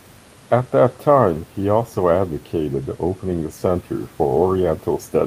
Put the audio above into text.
At that time, he also advocated opening the Center for Oriental Studies